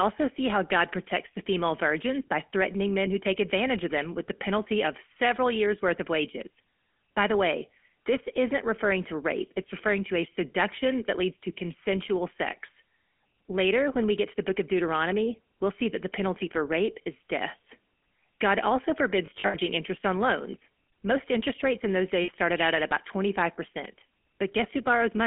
also see how God protects the female virgins by threatening men who take advantage of them with the penalty of several years' worth of wages. By the way, this isn't referring to rape, it's referring to a seduction that leads to consensual sex. Later, when we get to the book of Deuteronomy, we'll see that the penalty for rape is death. God also forbids charging interest on loans. Most interest rates in those days started out at about 25%. But guess who borrows